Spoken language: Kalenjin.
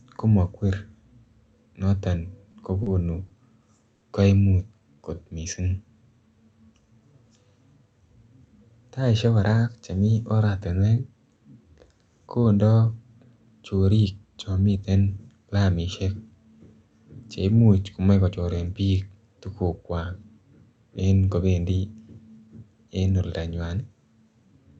komakwer noton kokonu kaimut kot mising' taishek kora chemi oratinwek koondoi chorik cho miten lamishek cheimuch komoei kochore biik tukuk kwak en kobendi en oldonyui